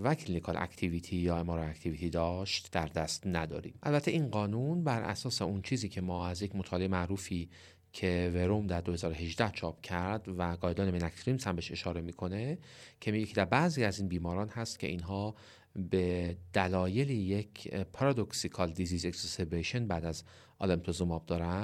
و کلینیکال اکتیویتی یا امار اکتیویتی داشت در دست نداریم البته این قانون بر اساس اون چیزی که ما از یک مطالعه معروفی که وروم در 2018 چاپ کرد و گایدان منکریمز هم بهش اشاره میکنه که میگه که در بعضی از این بیماران هست که اینها به دلایل یک پارادوکسیکال دیزیز اکسسیبیشن بعد از آلمتوزوماب دارن